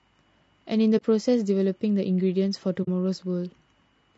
and in the process developing the ingredients for tomorrow's world